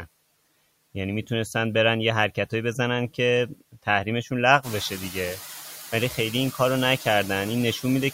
یعنی میتونستن برن یه حرکتایی بزنن که تحریمشون لغو بشه دیگه ولی خیلی این کارو نکردن این نشون میده